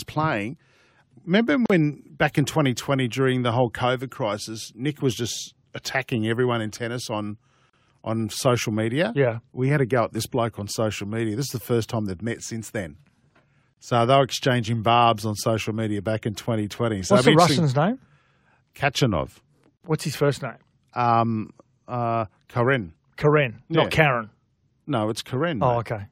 playing. Remember when back in 2020 during the whole COVID crisis, Nick was just attacking everyone in tennis on on social media. Yeah, we had a go at this bloke on social media. This is the first time they've met since then. So they were exchanging barbs on social media back in 2020. So What's the Russian's name? Khachanov. What's his first name? Um, uh, Karen. Karen, Yeah. not Karen. No, it's Karen. Oh, mate. okay.